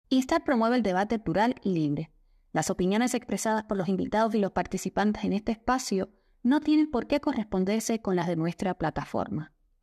Instar promueve el debate plural y libre. Las opiniones expresadas por los invitados y los participantes en este espacio no tienen por qué corresponderse con las de nuestra plataforma.